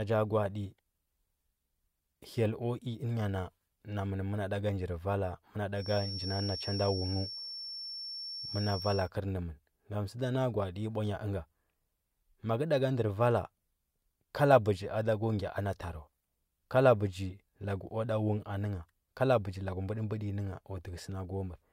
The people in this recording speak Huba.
cha, hyel kwa i ənyana namən məna da aka njir vala maka da ka ndər vala kala bəji ada ko gya ano tariwa kala bəji laku buda budə nyi anəgha